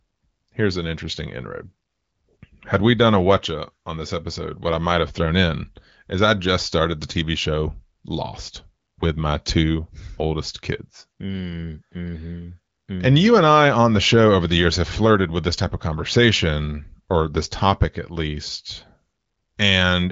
Here's an interesting inroad. Had we done a watcha on this episode, what I might have thrown in is I just started the TV show Lost with my two oldest kids. Mm, mm-hmm. Mm-hmm. And you and I on the show over the years have flirted with this type of conversation or this topic at least. And